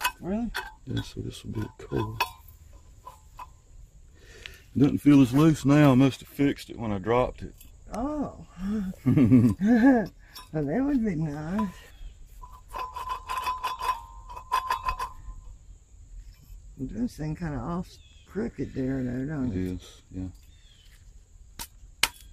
Really? Yeah, so this will be the core. It doesn't feel as loose now. I must have fixed it when I dropped it. Oh. Well, that would be nice. It does seem kind of off crooked there, though, don't it? It is, yeah.